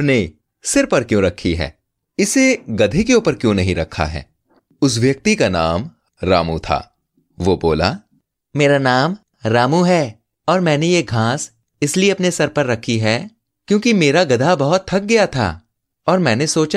अपने सिर पर क्यों रखी है इसे गधे के ऊपर क्यों नहीं रखा है उस व्यक्ति का नाम रामू था वो बोला मेरा नाम रामू है और मैंने ये घास इसलिए अपने सर पर रखी है क्योंकि मेरा गधा बहुत थक गया था और मैंने सोचा